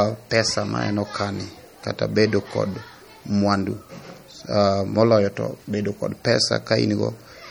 pesa maneno ka ni kata bedo kod mwandu moloyo to bedo kod pesa ka in go